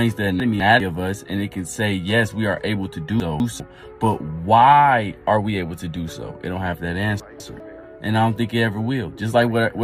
the anatomy of us and it can say, yes, we are able to do so, but why are we able to do so? It don't have that answer. And I don't think it ever will. Just like with, with